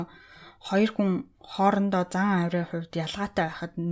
хоёр хүн хоорондоо зан авирын хувьд ялгаатай байхад